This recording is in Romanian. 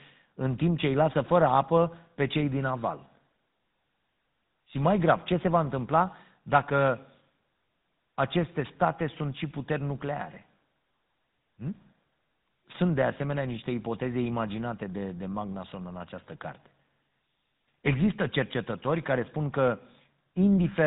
în timp ce îi lasă fără apă pe cei din aval? Și mai grav, ce se va întâmpla dacă aceste state sunt și puteri nucleare? Hm? Sunt de asemenea niște ipoteze imaginate de, de Magnason în această carte. Există cercetători care spun că uh, indiferent